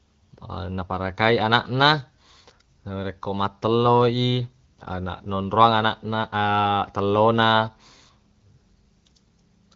nafarakai anaq na narekko mattelo i anaq- nonroang anaq na tello na